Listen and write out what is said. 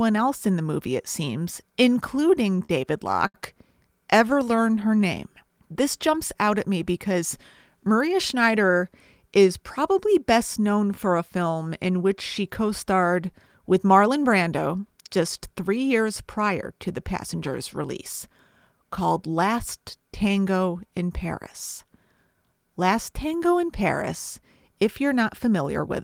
else in the movie, it seems, including David Locke, ever learn her name. This jumps out at me because Maria Schneider is probably best known for a film in which she co starred with Marlon Brando just three years prior to the passenger's release, called Last Tango in Paris. Last Tango in Paris, if you're not familiar with